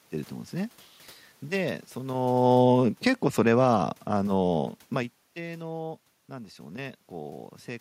てると思うんですね。で、その、結構それは、あの、まあ、一定の、なんでしょうね、こう、成